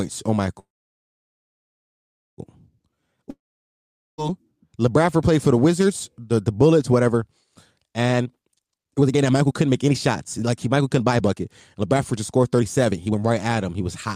points on Michael it Michael LaBradford played for the Wizards the, the Bullets whatever and it was a game that Michael couldn't make any shots. Like he, Michael couldn't buy a bucket. And LeBron to score 37. He went right at him. He was hot.